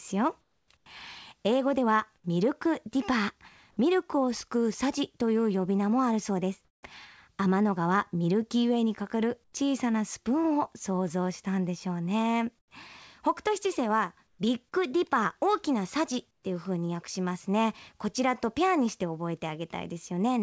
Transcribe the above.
すよ。英語ではミルクディパー、ミルクを救うサジという呼び名もあるそうです。天の川ミルキーウェイにかかる小さなスプーンを想像したんでしょうね。北斗七星はビッグディパー大きなサジっていう風に訳しますね。こちらとペアにして覚えてあげたいですよね。